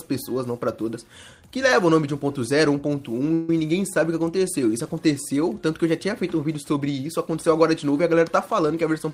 pessoas, não para todas, que leva o nome de 1.0, 1.1 e ninguém sabe o que aconteceu. Isso aconteceu, tanto que eu já tinha feito um vídeo sobre isso, aconteceu agora de novo e a galera tá falando que é a versão